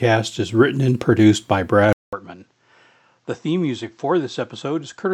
is written and produced by Brad Wortman. The theme music for this episode is courtesy